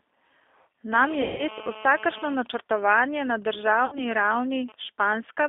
Nam je res vsakršno načrtovanje na državni ravni španska